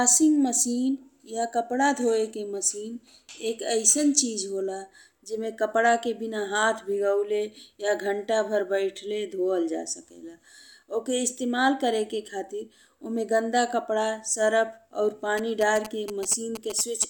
Washing machine या कपड़ा धोए के मशीन एक अइसन चीज होला जेमें कपड़ा के बिना हाथ भीगावेले या घंटा भर बैठले धोअल जा सकेला। ओके इस्तेमाल करे के खातिर ओहमे गंदा कपड़ा, सर्फ और पानी डारी के मशीन के स्विच